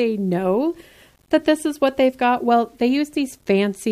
they know that this is what they've got? Well, they use these fancy